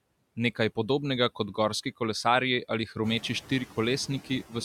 Nekaj podobnega kot gorski kolesarji ali hrumeči štirikolesniki v